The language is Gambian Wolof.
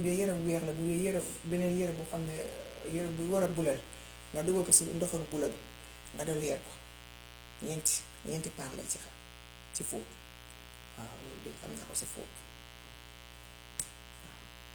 dee yëre bu weex la, bu dee yëre bu dee beneen yëre boo xam ne yëre bun war a bula nga dugal ko si ndoxum bula bi nga dem weer ko ñeenti ñeenti paan lañ ci xam ci fóot waaw lool de xam naa ko ci fóot waaw.